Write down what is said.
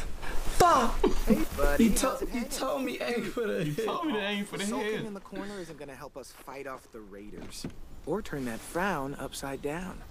Fuck. Hey, buddy, you, to told me aim for the He told me to aim for the head. head. in the corner isn't gonna help us fight off the raiders or turn that frown upside down.